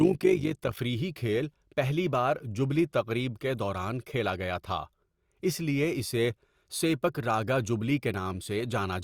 چونکہ یہ تفریحی کھیل پہلی بار جوبلی تقریب کے دوران کھیلا گیا تھا، اس لیے اسے 'سیپک راگا جوبلی' کے نام سے جانا